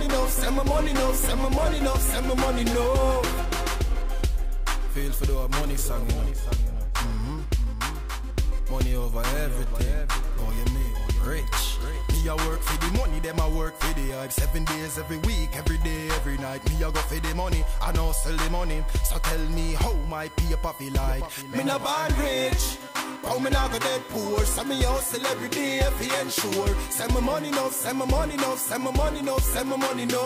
no, send my money no, send my money no, send my money no. Feel for the money song, you know. mm Money over everything. Oh, you mean rich. I a work for the money, them a work for the hype. Seven days every week, every day, every night. Me a go for the money, I know sell the money. So tell me how my paper feel like. Me no born rich. but me not go dead poor? Send me hustle every day if sure. ensure. Send me money enough, send me money enough, send me money enough, send me money enough.